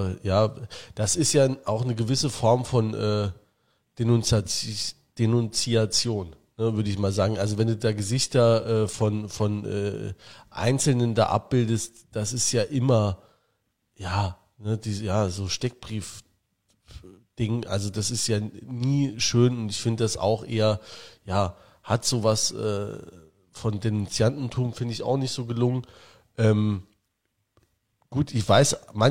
ja, das ist ja auch eine gewisse Form von äh, Denunzi Denunziation, ne, würde ich mal sagen. Also wenn du da Gesichter äh, von, von äh, Einzelnen da abbildest, das ist ja immer, ja, ne, die, ja, so Steckbrief. Ding. Also das ist ja nie schön und ich finde das auch eher, ja, hat sowas äh, von Denunziantentum, finde ich auch nicht so gelungen. Ähm, gut, ich weiß